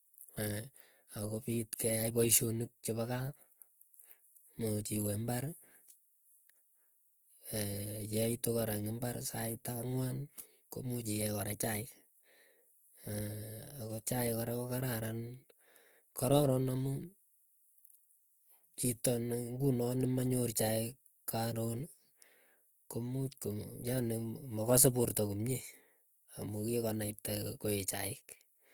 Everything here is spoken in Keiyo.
akopit keai poisyonik chepo kaa muuch imbarri. Yeitu kora ing imbarr sait ang'wany komuuch iyee kora chaik ako chaik, kora kokararan kororon amuu. Chito ne nguno nemanyor chaik karon komuuch ko yaani makose porta komie amuu kikonaita koe chaik.